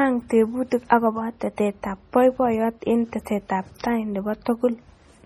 chang tebutik akobo tetet ab boiboyot eng teset ab tai nebo tugul